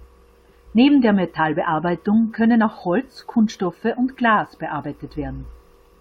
Neben der Metallbearbeitung können auch Holz, Kunststoffe und Glas bearbeitet werden.